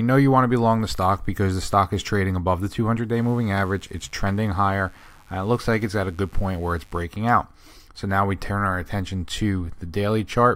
know you want to be long the stock because the stock is trading above the 200-day moving average. It's trending higher. and uh, it looks like it's at a good point where it's breaking out. So now we turn our attention to the daily chart.